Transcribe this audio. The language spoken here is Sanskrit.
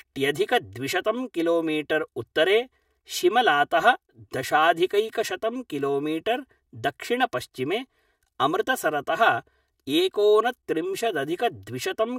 षष्ट्यधिकद्विशतं किलोमीटर् उत्तरे, शिमलातः दशाधिकैकशतं किलोमीटर् दक्षिणपश्चिमे, अमृतसरतः एकोनत्रिंशदधिकद्विशतं